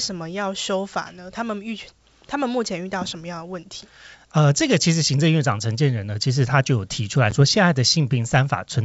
什么要修法呢？他们遇他们目前遇到什么样的问题？呃，这个其实行政院长陈建仁呢，其实他就有提出来说，现在的性平三法存